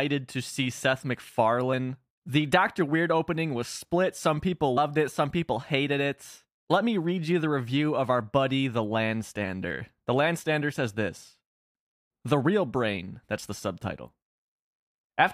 to see Seth MacFarlane. The Dr. Weird opening was split. Some people loved it, some people hated it. Let me read you the review of our buddy, the Landstander. The Landstander says this The Real Brain, that's the subtitle. After